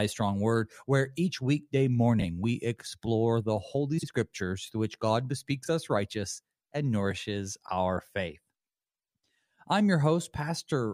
Strong Word, where each weekday morning we explore the Holy Scriptures through which God bespeaks us righteous and nourishes our faith. I'm your host, Pastor